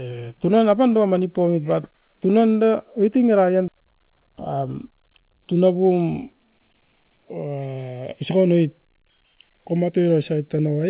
puan tan, era menikoan nimpunoi ne, manap